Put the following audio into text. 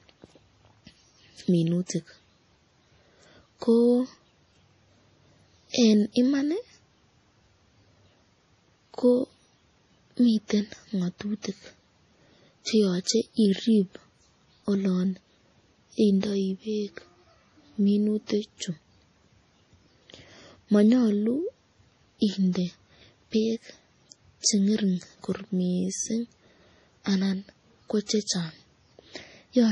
minutik. Ko en iman ko miten ng'atutik che yoche irib olon indoi beek minutik chu, monyolu inde beek che ng'ering kot mising anan ko chechang